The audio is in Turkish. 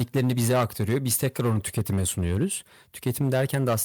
öğrendiklerini bize aktarıyor. Biz tekrar onu tüketime sunuyoruz. Tüketim derken de aslında